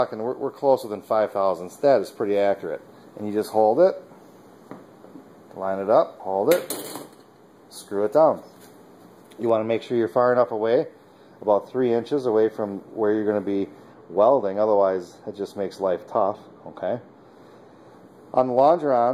we're, we're closer than 5 thousandths. That is pretty accurate. And you just hold it, line it up, hold it, screw it down. You want to make sure you're far enough away, about 3 inches away from where you're going to be welding, otherwise it just makes life tough, okay? On the longerons,